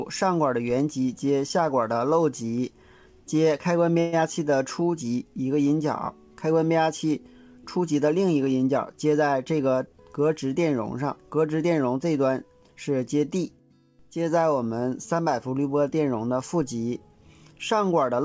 上管的源极接下管的漏极，接开关变器的初级一个引脚，开关变压器初级的另一个引脚接在这个隔直电容上，隔直电容这端是接地。接在我们三百伏滤波电容的负极，上管的